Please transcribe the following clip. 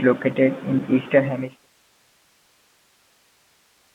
located in eastern Hampshire County in West Virginia's